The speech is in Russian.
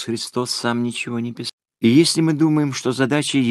Христос сам ничего не писал. И если мы думаем, что задача